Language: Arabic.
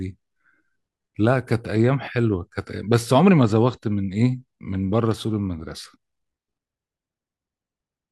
دي لا كانت ايام حلوة كانت أيام... بس عمري ما زوغت من ايه من بره سور المدرسة